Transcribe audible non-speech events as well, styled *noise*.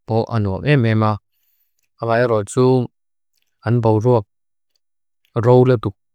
Bo anua emema. *hesitation* Ama hai roju. *hesitation* An boruak rou le duk